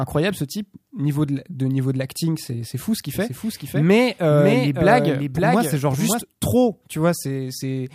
incroyable ce type niveau de, niveau de l'acting, c'est fou ce qu'il fait. Mais euh, les blagues, pour moi, c'est genre juste trop, tu vois. C'est